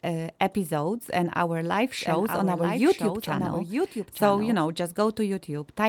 uh, episodes and our live shows on our YouTube channel. So, you know, just go to YouTube, type